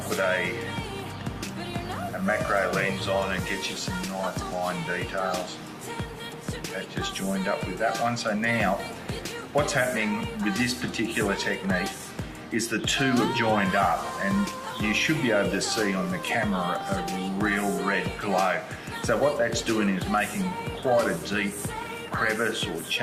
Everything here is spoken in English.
put a, a macro lens on and get you some nice fine details. That just joined up with that one. So now what's happening with this particular technique is the two have joined up and you should be able to see on the camera a real red glow. So what that's doing is making quite a deep crevice or